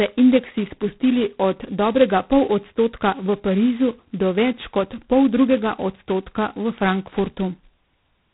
indeksi spustili od dobrega pol odstotka v Parizu do več kot poldrugega odstotka v Frankfurtu.